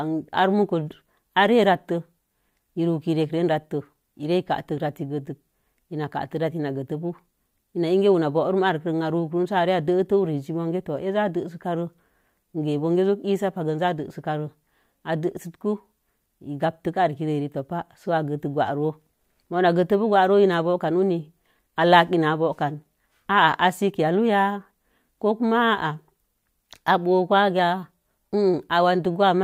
anhil arhu mukə. L re ratə. i ruku run sə a re tə. ire tə rantə ina katə rətə. i na'a in ke wuna'a bun arekə i lei rei se a detə ura'a ēzi monkə ēza dei ka re i ga'a inkə jokə gə ii sa pa'a kə i za dehir ka rə. i dehir ku, i gamtə ərekərirə towo'o pa kwaaro mugatə pu gwaaro. A lakə ina kokə a sinkə sukə yalu wa'ya ko ku a'a bowukə waag ya ēē awandek waag